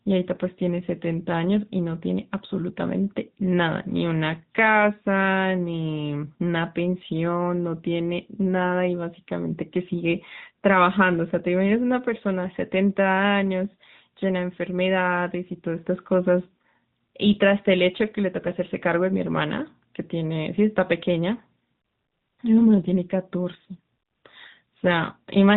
y ahorita pues tiene 70 años y no tiene absolutamente nada, ni una casa, ni una pensión, no tiene nada y básicamente que sigue trabajando. O sea, te imaginas una persona de 70 años llena de enfermedades y todas estas cosas y tras el hecho que le toca hacerse cargo de mi hermana, que tiene, sí, está pequeña, mi hermana tiene catorce O sea,